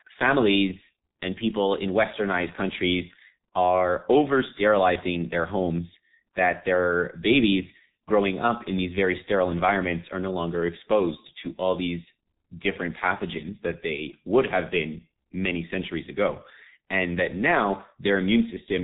families and people in westernized countries are over sterilizing their homes, that their babies growing up in these very sterile environments are no longer exposed to all these different pathogens that they would have been many centuries ago. And that now their immune system